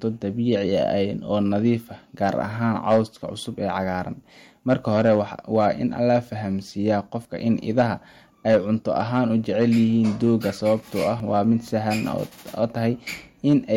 dabici ah oo nadhif ah gar ahan coska cusub oo cagaran, marka hore waa in la fahansiya in idaha ee jecelyihin coska,